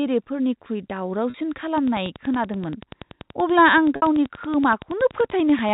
बेरेफोरनिख्रुइ दावरावसिन खालामनाय खोनादोंमोन, अब्ला आं गावनि खोमाखौनो फोथायनो